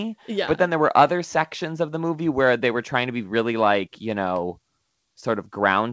Yeah. But then there were other sections of the movie where they were trying to be really like you know, sort of grounded